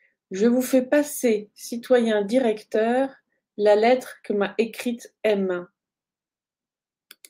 Je vous fais passer, citoyens directeurs, la lettre que m'a écrite M.